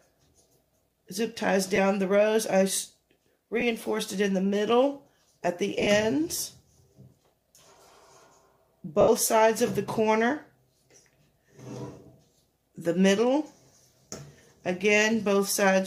zip ties down the rows. I reinforced it in the middle, at the ends, both sides of the corner, the middle, again, both sides